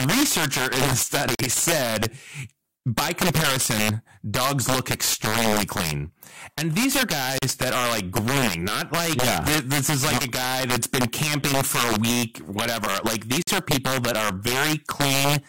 researcher in the study said by comparison, dogs look extremely clean. And these are guys that are like grooming, not like yeah. th- this is like not- a guy that's been camping for a week, whatever. Like these are people that are very clean